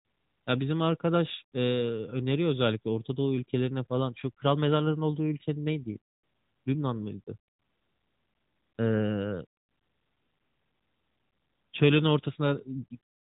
Ya bizim arkadaş e, öneriyor özellikle Orta Doğu ülkelerine falan. Şu kral mezarların olduğu ülke neydi? Lübnan mıydı? E, çölün ortasına